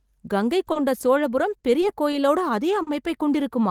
கங்கை கொண்ட சோழபுரம் பெரிய கோயிலோட அதே அமைப்பை கொண்டிருக்குமா?